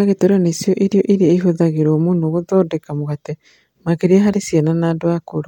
gĩtoero nĩ cio irio iria ihũthagĩrũo mũno gũthondeka mũgate, makĩria harĩ ciana na andũ akũrũ.